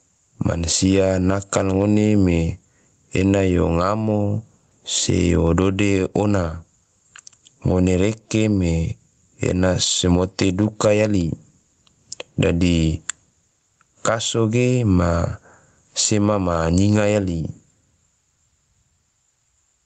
mansia nakal ngone en yo ngamo, se dode ona, ngone reke me ena so mote duka yali. dadi kaso ge ma sema ma nyinga yali